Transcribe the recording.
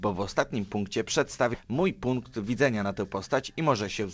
bo w ostatnim punkcie przedstawił mój punkt widzenia na tę postać i może się